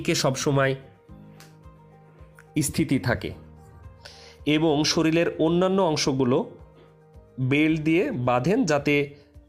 দিকে সবসময় স্থিতি থাকে এবং শরীরের অন্যান্য অংশগুলো বেল দিয়ে বাঁধেন যাতে